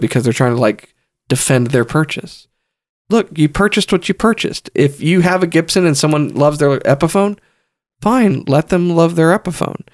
because they're trying to like defend their purchase look, you purchased what you purchased. If you have a Gibson and someone loves their Epiphone, fine, let them love their Epiphone.